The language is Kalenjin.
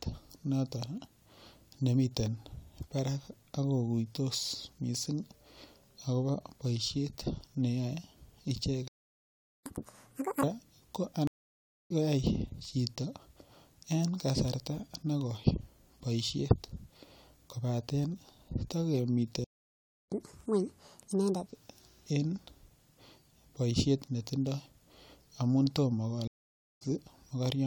noton nemiten barak akokuitos mising' akobo boishet neyoei icheget ako kora ko kikoyai chito en kasarta negoi boishet kobaten tekemiten ng'weny inendet en boishet netindoi amu tomo kolany